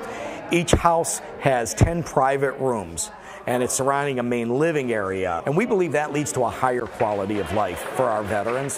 Each house has 10 private rooms and it's surrounding a main living area. And we believe that leads to a higher quality of life for our veterans.